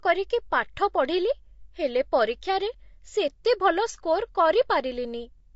କରିକି ପାଠ ପଢ଼ିଲି, ହେଲେ ପରୀକ୍ଷାରେ ସେତେ ଭଲ ସ୍କୋର କରିପାରିଲିନି ।